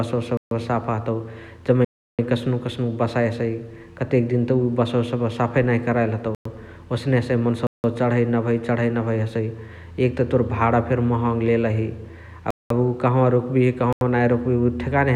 बसवा साफा हतउ । जम्मै कस्नुक कस्नुक बसाइ हसइ । कतेक दिन त उअ बसवा सबह साफा नाही कराइल हतउ । ओसने हसइ मन्साव सबहा चणही नभइ चणही नभइ हसइ । एक त तोर भाणा फेरी महङ लेलही । एबे उ कहवा रोकबिहे कवनाही रोकबिहे उ ठेकाने